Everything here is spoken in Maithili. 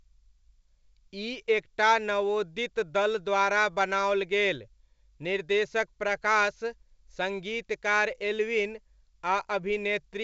ई एक टा नवोदित दल द्वारा बनाओल गेल, निर्देशक प्रकाश, सङ्गीतकार एल्विन आ अभिनेत्री